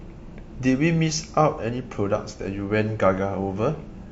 did we miss out any products that you went gaga over